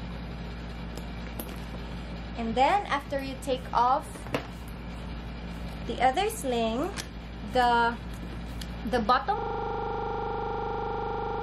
And then after you take off the other sling, the the bottom first.